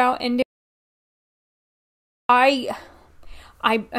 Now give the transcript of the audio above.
about NWA. I I I